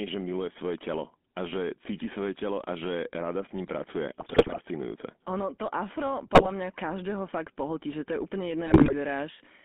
že miluje svoje telo a že cíti svoje telo a že rada s ním pracuje a to je fascinujúce. Ono, to afro podľa mňa každého fakt pohltí, že to je úplne jedno, jak vyzeráš.